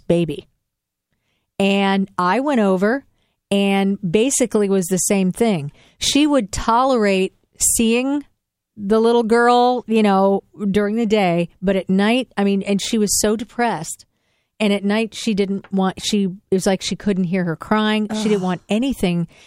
baby. And I went over, and basically was the same thing. She would tolerate seeing the little girl, you know, during the day, but at night, I mean, and she was so depressed and at night she didn't want she it was like she couldn't hear her crying Ugh. she didn't want anything